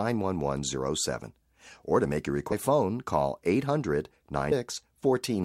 91107. Or to make your request phone, call 800 926